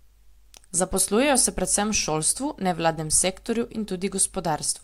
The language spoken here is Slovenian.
Zaposlujejo se predvsem v šolstvu, nevladnem sektorju in tudi gospodarstvu.